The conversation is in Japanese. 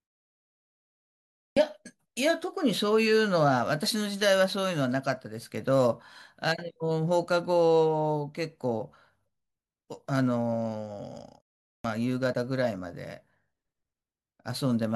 いや、いや、特にそういうのは、私の時代はそういうのはなかったですけど、あの、放課後、結構、おあの、まあ、夕方ぐらいまで遊んでま